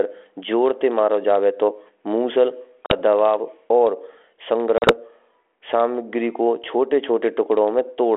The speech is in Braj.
पर जोर ते मारा जावे। तो मुसल दबाव और संग्रहन सम गरी को छोटा-छोटा टुकड़ों में तोड़